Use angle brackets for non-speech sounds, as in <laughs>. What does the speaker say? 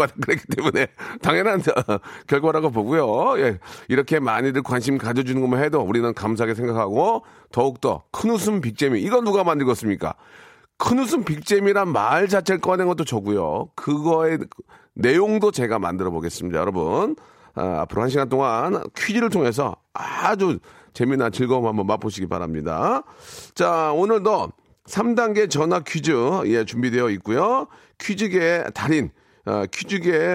잡아그랬기 때문에 <laughs> 당연한 어, 결과라고 보고요. 예, 이렇게 많이들 관심 가져주는 것만 해도 우리는 감사하게 생각하고 더욱더 큰 웃음 빅재미 이건 누가 만들었습니까? 큰 웃음 빅잼이란 말 자체를 꺼낸 것도 저고요. 그거의 내용도 제가 만들어 보겠습니다. 여러분 아, 앞으로 한 시간 동안 퀴즈를 통해서 아주 재미난 즐거움 한번 맛보시기 바랍니다. 자 오늘도 3단계 전화 퀴즈 예 준비되어 있고요. 퀴즈계의 달인 아, 퀴즈계의